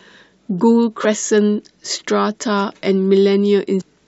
Gul Crescent Strata and Millennia